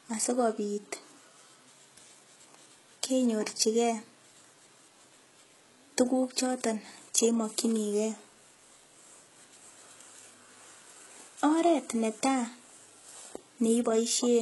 asikopit kenyorchike tuguk choton cheimokyinike oret netaa neiboisien